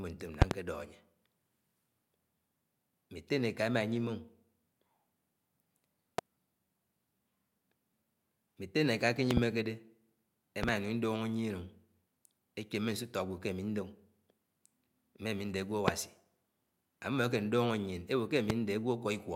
ntoom na nkédọ ánye. Èdé ne èká émáeñyim̃e, etti ñe èká èlíenýimekekédé émãénũng ìdũñgo ñyìen eche mme nsútọ agwo kéámì ndé mm̃e ámì ndi ágwo Áwasi. Amm̃o elíedũñgo ñyien ewo ké ami ndè ag̱wo áƙwọ ìkwọ,